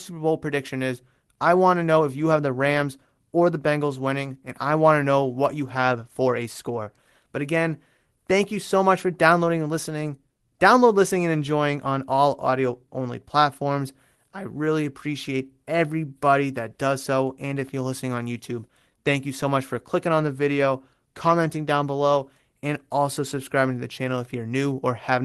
Super Bowl prediction is. I want to know if you have the Rams or the Bengals winning, and I want to know what you have for a score. But again, thank you so much for downloading and listening. Download, listening, and enjoying on all audio only platforms. I really appreciate everybody that does so. And if you're listening on YouTube, thank you so much for clicking on the video, commenting down below, and also subscribing to the channel if you're new or have